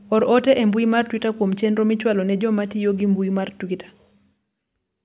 or ote e mbui mar twita kuom chenro michwalo ne jomatiyo gi mbui mar twita